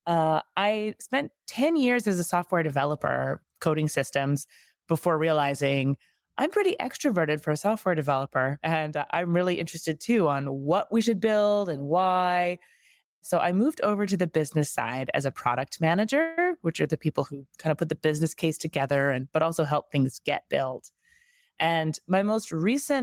Uh, I spent 10 years as a software developer coding systems before realizing I'm pretty extroverted for a software developer. And uh, I'm really interested too on what we should build and why so I moved over to the business side as a product manager, which are the people who kind of put the business case together and but also help things get built. And my most recent